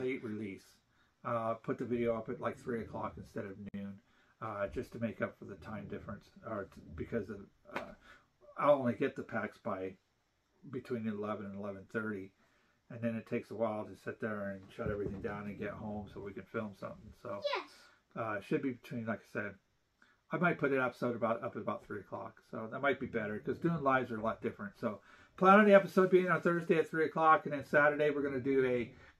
late release. Uh, put the video up at like 3 o'clock instead of noon, uh, just to make up for the time difference, or because of, uh, I'll only get the packs by between 11 and 11.30 and then it takes a while to sit there and shut everything down and get home so we can film something so yes. Uh, should be between like i said i might put an episode about up at about 3 o'clock so that might be better because doing lives are a lot different so plan on the episode being on thursday at 3 o'clock and then saturday we're going to do a